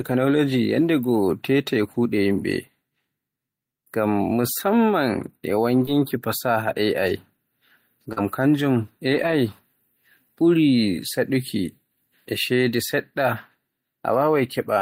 takanoloji yanndegoo teteaai kuɗe yimɓe, ngam musamman e wanginki fasaha AI, ngam kanjum ɓuri saɗuuki e ceede seɗɗa a waawai keɓa